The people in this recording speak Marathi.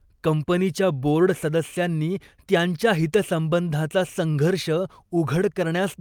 कंपनीच्या बोर्ड सदस्यांनी त्यांच्या हितसंबंधांचा संघर्ष उघड करण्यास